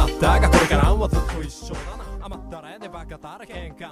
ったがこれからはずっと一緒だな余ったれでバカたれ喧嘩の